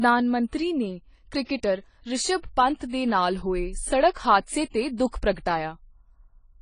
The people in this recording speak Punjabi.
ਪ੍ਰਧਾਨ ਮੰਤਰੀ ਨੇ ਕ੍ਰਿਕਟਰ ਰਿਸ਼ਭ ਪੰਤ ਦੇ ਨਾਲ ਹੋਏ ਸੜਕ ਹਾਦਸੇ ਤੇ ਦੁਖ ਪ੍ਰਗਟਾਇਆ